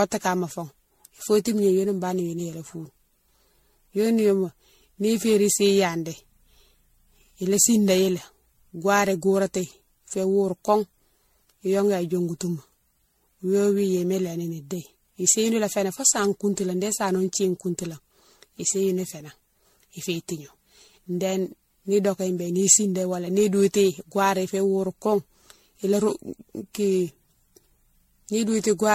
kotou kama fan, fouye tine migné younou bane né younou yélé foune. dioniyoma ni férine isi yadi, ila sidéyi lé wari kouratighi fé wourou kon, yongoughi an diongoutouma, wi wo wi yéma iléni ni idéye, isi ghoune la fénan fo same koutoula dé sano thine koutoulane isi younne fénan ifé tigné déye li dokéhi béné ni sidé wala ni douiltighi waré fé kourou kon ila rome ki, ni douilti iwari